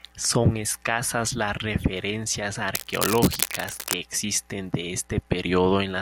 Son escasas las referencias arqueológicas que existen de este período en la